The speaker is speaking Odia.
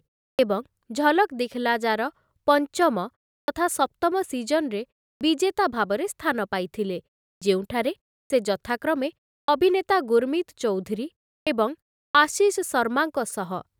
ଏବଂ 'ଝଲକ୍‌ ଦିଖ୍‌ଲା ଜା' ର ପଞ୍ଚମ ତଥା ସପ୍ତମ ସିଜନରେ ବିଜେତା ଭାବରେ ସ୍ଥାନ ପାଇଥିଲେ, ଯେଉଁଠାରେ ସେ ଯଥାକ୍ରମେ ଅଭିନେତା ଗୁରୁମିତ ଚୌଧୁରୀ ଏବଂ ଆଶିଷ ଶର୍ମାଙ୍କ ସହ